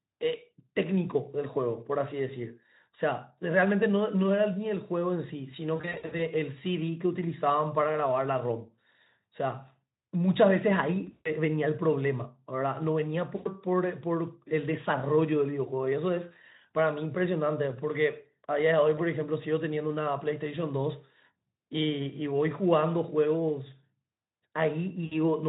eh, técnico del juego, por así decir. O sea, realmente no, no era ni el juego en sí, sino que de, el CD que utilizaban para grabar la ROM. O sea, muchas veces ahí eh, venía el problema, ¿verdad? No venía por, por, por el desarrollo del videojuego. Y eso es para mí impresionante, porque a día de hoy, por ejemplo, sigo teniendo una PlayStation dos y, y voy jugando juegos ahí y digo,